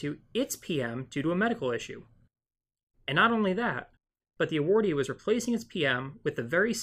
its PM due to a medical issue. And not only that, but the awardee was replacing its PM with the very